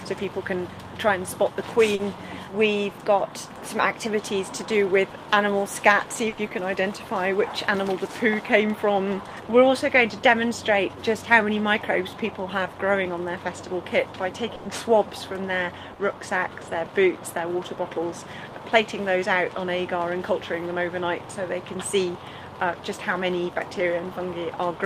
so people can try and spot the queen. We've got some activities to do with animal scat, see if you can identify which animal the poo came from. We're also going to demonstrate just how many microbes people have growing on their festival kit by taking swabs from their rucksacks, their boots, their water bottles, plating those out on agar and culturing them overnight so they can see uh, just how many bacteria and fungi are